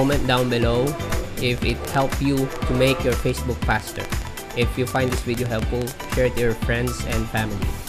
comment down below if it helped you to make your Facebook faster. If you find this video helpful, share it to your friends and family.